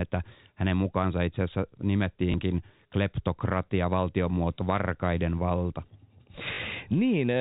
että hänen mukaansa itse asiassa nimettiinkin kleptokratia, valtionmuoto, varkaiden valta. Niin,